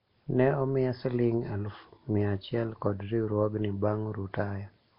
ne omiya siling alufu mia achiel kod riwruogni bang' rutaya